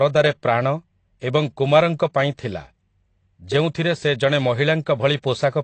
ପରଦାରେ ପ୍ରାଣ ଏବଂ କୁମାରଙ୍କ ପାଇଁ ଥିଲା, ଯେଉଁଥିରେ ସେ ଜଣେ ମହିଳାଙ୍କ ଭଳି ପୋଷାକ